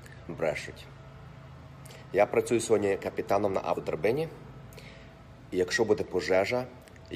брешуть. Я працюю сьогодні капітаном на автодрабині. І якщо буде пожежа,